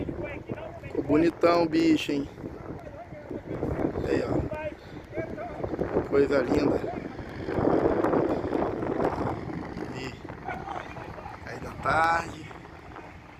Ficou bonitão o bicho, hein? Aí, ó. Coisa linda. E aí da tarde.